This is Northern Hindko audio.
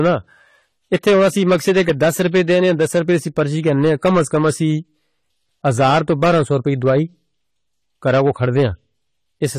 نا، اتھے انہوں نے مقصدے کہ دس روپئے دینے ہیں، دس روپئے سے پرچی کرنی ہیں، کم از کم اسی ہزار تو باران سو روپئے دوائی کراوہ کھردے ہیں اس